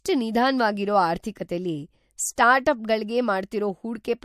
ನಿಧಾನ್ವಾಗಿರೋ ಆರ್ಥಿಕತೆಲಿ ಸ್ಟಾರ್ಟ್ಅಪ್‌ಗಳ್ಗೆ ಮಾಡ್ತಿರೋ ಹೂಡ್ಕೆ